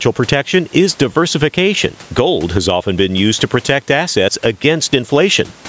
protection is diversification. Gold has often been used to protect assets against inflation.